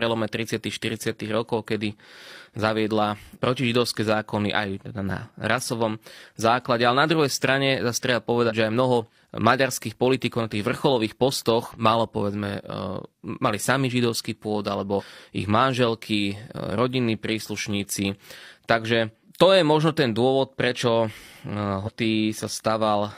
prelome 30. 40. rokov, kedy zaviedla protižidovské zákony aj na rasovom základe. Ale na druhej strane zase treba povedať, že aj mnoho maďarských politikov na tých vrcholových postoch malo povedzme, e, mali sami židovský pôd alebo ich manželky, e, rodinní príslušníci. Takže to je možno ten dôvod, prečo e, Horty sa staval